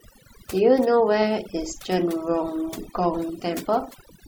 do you know where is Zhen Ren Gong Temple